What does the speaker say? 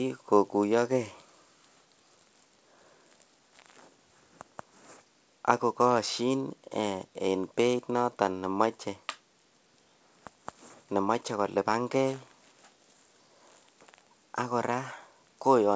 bik kokuyio gei akokashin en Beit noton nemache koluban gei akoraa koyanjin